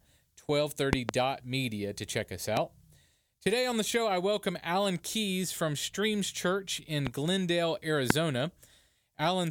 1230.media to check us out. Today on the show, I welcome Allen Keys from Streams Church in Glendale, Arizona. Allen